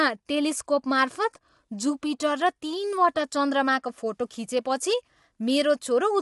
टेलिस्कोपमार्फत Jupiter र तिनवटा चन्द्रमाको फोटो खिचेपछि मेरो छोरो